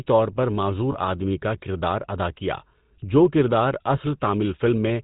طور پر معذور آدمی کا کردار ادا کیا، جو کردار اصل تامل فلم میں